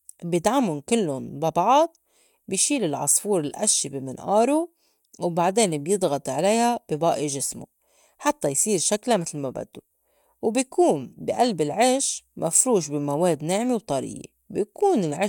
بيدْعمُن كلُّن ببعض بي شيل العصفور الأشّة بي منآرو و بعدين بيضغط عليا بي بائي جسمو حتّى يصير شكلا متل ما بدّو، وبيكون بي ألب العش مفروش بي مواد ناعمة وطريّة، بي كون العش